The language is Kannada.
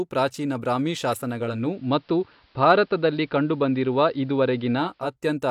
ಪ್ರಾಚೀನ ಬ್ರಾಹ್ಮಿ ಶಾಸನಗಳನ್ನು ಮತ್ತು ಭಾರತದಲ್ಲಿ ಕಂಡುಬಂದಿರುವ ಇದುವರೆಗಿನ ಅತ್ಯಂತ